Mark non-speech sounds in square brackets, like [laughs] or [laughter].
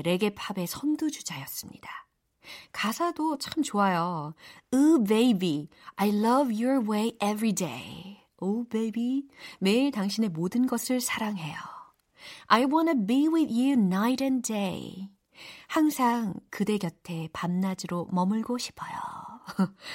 레게팝의 선두주자였습니다. 가사도 참 좋아요. Ooh, 어, baby, I love your way every day. Oh, baby, 매일 당신의 모든 것을 사랑해요. I wanna be with you night and day. 항상 그대 곁에 밤낮으로 머물고 싶어요. [laughs]